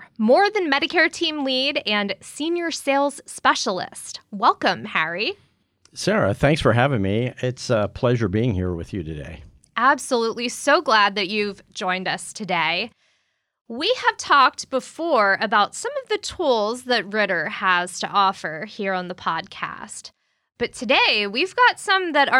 more than Medicare team lead and senior sales specialist. Welcome, Harry. Sarah, thanks for having me. It's a pleasure being here with you today. Absolutely. So glad that you've joined us today. We have talked before about some of the tools that Ritter has to offer here on the podcast. But today, we've got some that are